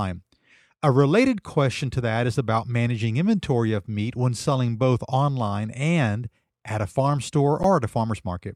A related question to that is about managing inventory of meat when selling both online and at a farm store or at a farmer's market.